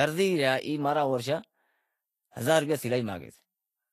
درزی رہیا ای ہزار روپیا سلائی مانگے سے،